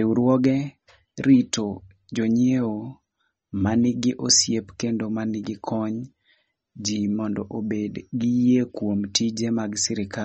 Riwruoge rito jonyiewo man gi osiep kendo man gi kony ji mondo obed gi yie kuom tije mag sirkal